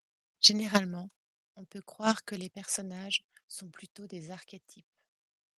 Généralement, on peut croire que les personnages sont plutôt des archétypes.